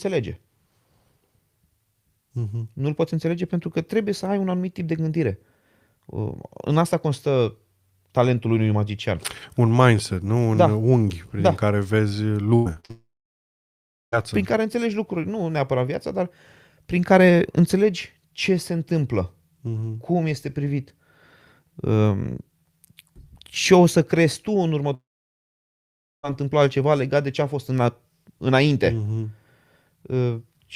înțelege. Mm-hmm. Nu-l poți înțelege pentru că trebuie să ai un anumit tip de gândire. Uh, în asta constă talentul unui magician. Un mindset, nu? Un da. unghi prin da. care vezi lumea, în viața. Prin care înțelegi lucruri. Nu neapărat viața, dar prin care înțelegi ce se întâmplă, uh-huh. cum este privit, um, ce o să crezi tu în următoarele întâmpla altceva legat de ce a fost în a, înainte. Uh-huh. Uh,